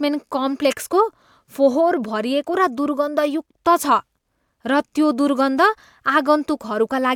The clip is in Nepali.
कम्प्लेक्सको फोहोर भरिएको र दुर्गन्धयुक्त छ र त्यो दुर्गन्ध आगन्तुकहरूका